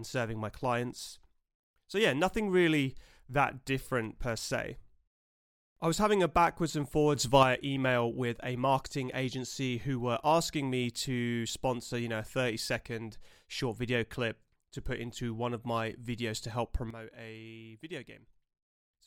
serving my clients. So, yeah, nothing really that different per se. I was having a backwards and forwards via email with a marketing agency who were asking me to sponsor, you know, a 30 second short video clip to put into one of my videos to help promote a video game. So